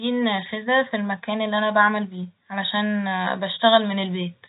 نافذة ف المكان اللي أنا بعمل بيه ، علشان بشتغل من البيت